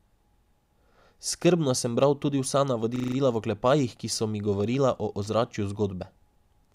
Skrbno sem bral tudi vsa navodila v oklepajih, ki so mi govorila o ozračju zgodbe ...